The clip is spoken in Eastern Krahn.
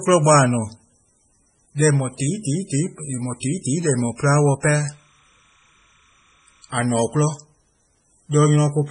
'kmo bo :a :ne-a, deh :eh :mor :tehn 'i :tehn 'i :tehn 'i eh :mor :tehn 'i :tehn 'i :deh :eh no-a :porluh-a dih 'pehn-eh :a :ne-dih-a 'kmo, 'de 'nynor bo 'de